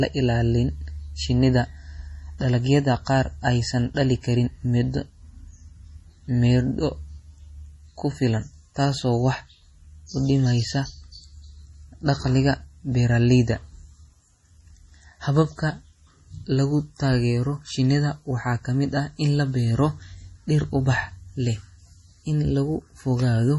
la ilaalin shinnida, dalagyada qaar aysan dhalin karin mido midho ku filan, taasoo wax u dhimaysa dakhliga beeraleyda. Hababka lagu taageero shinnida waxaa ka mid ah in la beero dir ubax leh, in laga fogaado